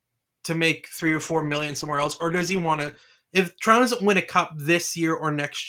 to make three or four million somewhere else? Or does he want to, if Toronto doesn't win a cup this year or next